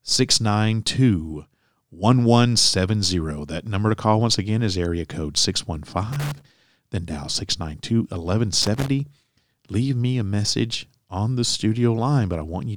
692 1170. That number to call once again is area code 615, then dial 692 1170. Leave me a message on the studio line, but I want you